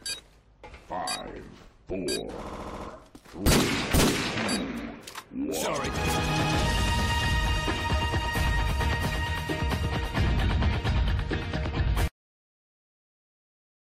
Five, four, three. Sorry.